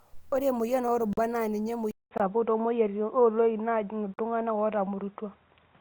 Ore emoyian oorubat naa ninye emoyian sapuk toomoyiaritin ooloik naajing' iltung'ana ootamorutua.